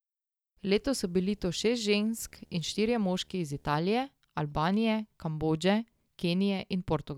Letos so bili to šest žensk in štirje moški iz Italije, Albanije, Kambodže, Kenije in